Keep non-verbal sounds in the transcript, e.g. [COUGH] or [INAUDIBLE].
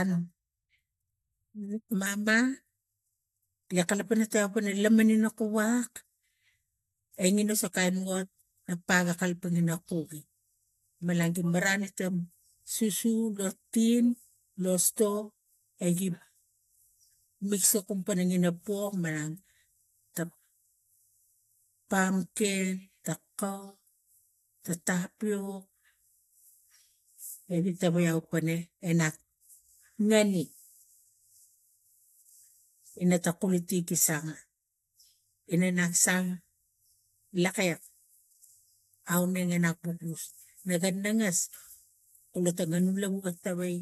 mama tiga kalapang a [UNINTELLIGIBLE] kuwa engenes a kain muat a pa ga kalapang ina kuk malaki mara litam susu lo tin lo sto egi misa kum pani pok marang ta pamken ta kau ta topiok ege tagi aut pana inak ngani ina ta kuliti gi san ina maksam lakiak auneng napukus ega nangas ina taganu lau ga tawai